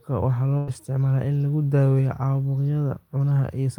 waxaa loo isticmaalaa in lagu daweeyo caabuqyada cunaha iyo